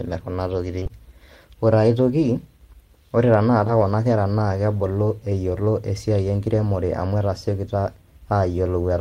atimir kuna tokitin. Ore aitoki ore tanakata kuna kera naa kebulu eyiolo esiai enkiremore amu etasiokito aayiolou